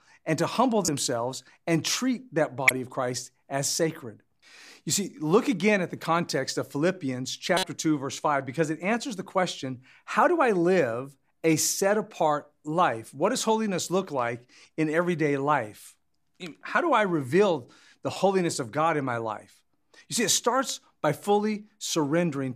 and to humble themselves and treat that body of Christ as sacred. You see, look again at the context of Philippians chapter 2 verse 5 because it answers the question, how do I live a set apart life? What does holiness look like in everyday life? How do I reveal the holiness of God in my life? You see, it starts by fully surrendering